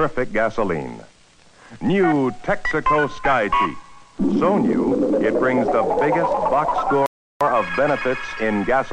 perfect gasoline. New Texaco Sky Chief. So new, it brings the biggest box score of benefits in gasoline